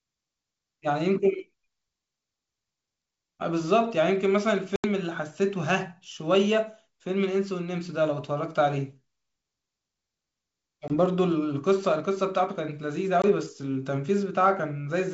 يعني يمكن آه بالظبط يعني يمكن مثلا الفيلم اللي حسيته ها شوية فيلم الإنس والنمس ده لو اتفرجت عليه كان برضه القصة القصة بتاعته كانت لذيذة أوي بس التنفيذ بتاعها كان زي